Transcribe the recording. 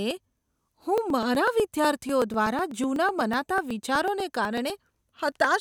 હું મારા વિદ્યાર્થીઓ દ્વારા જૂના મનાતા વિચારોને કારણે હતાશ